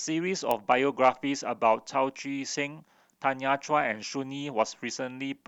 series of biographies about Chao Tzee Sing Tanya Chua and Sun Yee was recently